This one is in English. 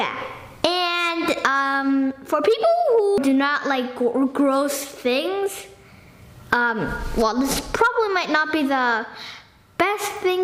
Yeah. And um, for people who do not like gross things, um, well, this probably might not be the best thing